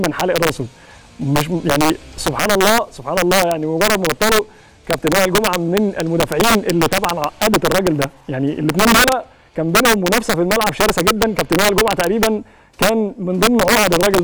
حالق راسه مش يعني سبحان الله سبحان الله يعني مجرد ما بطلوا كابتن وائل جمعه من المدافعين اللي طبعا عقدت الراجل ده يعني الاثنين دول كان بينهم منافسه في الملعب شرسه جدا كابتن وائل جمعه تقريبا كان من ضمن عقد الراجل